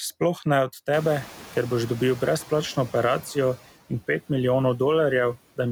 Sploh ne od tebe, ker boš dobil brezplačno operacijo in pet milijonov dolarjev, da